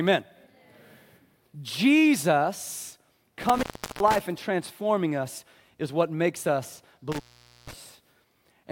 Amen. Jesus and transforming us is what makes us believers.